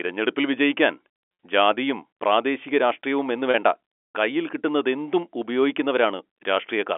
തിരഞ്ഞെടുപ്പിൽ വിജയിക്കാൻ ജാതിയും പ്രാദേശിക രാഷ്ട്രീയവും എന്നുവേണ്ട, കയ്യിൽ കിട്ടുന്നതെന്തും ഉപയോഗിക്കുന്നവരാണ് രാഷ്ട്രീയക്കാർ.